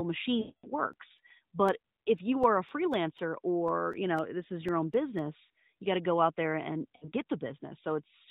machine works but if you are a freelancer or you know this is your own business you got to go out there and and get the business so it's